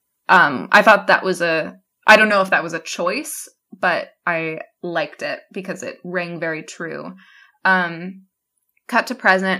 Um I thought that was a I don't know if that was a choice, but I liked it because it rang very true. Um Cut to present.